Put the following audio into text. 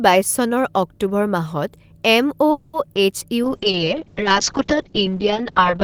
বাইছ চনৰ অক্টোবৰ মাহত, এমঅএইচইউএ য়ে ৰাজকোটত ইণ্ডিয়ান আৰ্বান